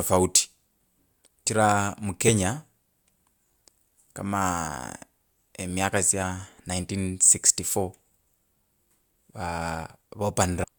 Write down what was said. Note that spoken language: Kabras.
tofauti shi chira mu kenya. kama emiaka cha ninteen sixty four aah vupanira